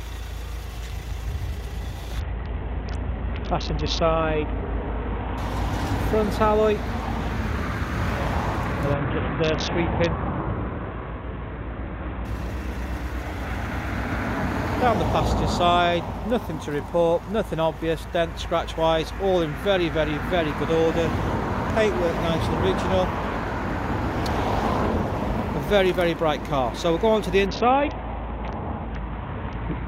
Passenger side front alloy. And then just uh, sweeping down the passenger side, nothing to report, nothing obvious, dent, scratch wise, all in very, very, very good order. Paintwork nice and original. A very, very bright car. So we'll go on to the inside.